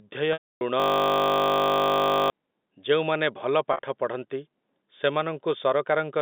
ଅଧ୍ୟୟନ ଋଣ । ଯେଉଁମାନେ ଭଲ ପାଠ ପଢ଼ନ୍ତି, ସେମାନଙ୍କୁ ସରକାରଙ୍କ